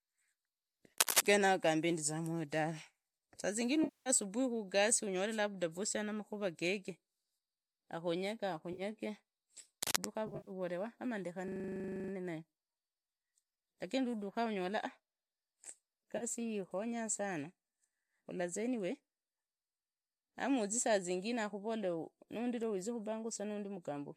genayo gambendize mwoyo dar. saa zingine asubuhi kugasi unyore labda bosi yari navakura gege akunyeye akonyeye, uduki avundu avore anoho orekane naye. Lakini rwaduku onyola a igasi engonya sana uroraza anyway, ama uzie saa zingine akuvole norori uzi kubangusa anoho norori mgamba